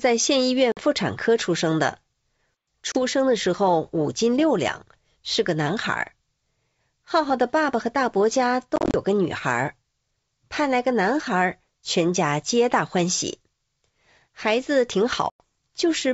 在县医院妇产科出生的，出生的时候五斤六两，是个男孩。浩浩的爸爸和大伯家都有个女孩，盼来个男孩，全家皆大欢喜。孩子挺好，就是